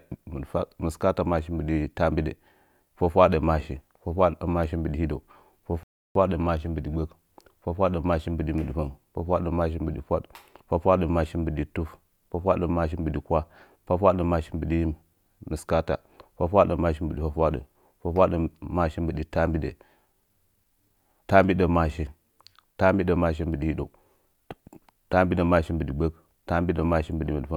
mɨskaatamashi mbɨɗi taambidə, fwafwadə maashi fwafwadəmaashi mbɨɗi hidə, fwafwadəmaashi mbɨɗi gbək, fwafwadəmaashi mbɨɗi mɨɗfəng, fwafwadəmaashi mbɨɗi fwaɗ, fwafwadəmaashi mbɨɗi tuf, fwafwadəmaashi mbɨɗi kwah, fwafwadəmaashi mbɨɗi mɨskaata, fwafwadəmaashi mbɨɗi taambidə, taambɨtəmaashi, taambidəmaashi mbɨɗi hidə, taambidəmaashi mbɨɗi gbək, taambidəmaashi mbɨɗi mɨɗfang,